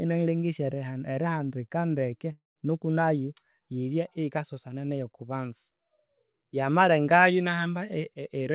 inialengesya erihandika ndeke nuku nayo yibye iyikasosona neya kubanza. Yamalengayo, iniahamba erangi